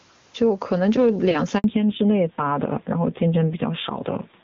就可能就两三天之内发的，然后竞争比较少的